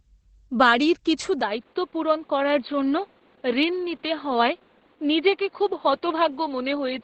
বাড়ির কিছু দায়িত্ব পূরণ করার জন্য ঋণ নিতে হওয়ায় নিজেকে খুব হতভাগ্য মনে হয়েছিল।